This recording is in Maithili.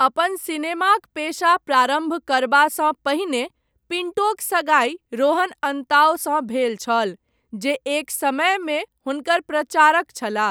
अपन सिनेमाक पेशा प्रारम्भ करबासँ पहिने, पिण्टोक सगाइ रोहन अन्ताओसँ भेल छल, जे एक समयमे हुनकर प्रचारक छलाह।